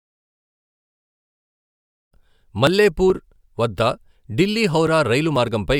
మూడు కిలోమీటర్ల దూరంలో నున్న మల్లేపూర్ వద్ద ఢిల్లీ హౌరా రైలు మార్గంపై